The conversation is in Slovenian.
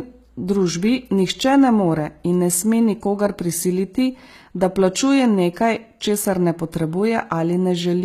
družbi nihče ne more in ne sme nikogar prisiliti, da plačuje nekaj, česar ne potrebuje ali ne želi.